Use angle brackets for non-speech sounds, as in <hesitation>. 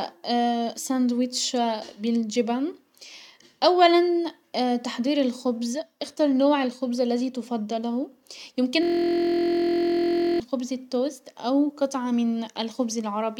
<hesitation> سندوتش بالجبن، اولا <hesitation> تحضير الخبز، اختر نوع الخبز الزي تفضله. يمكنك خبز التوست او قطعة من الخبز العربي،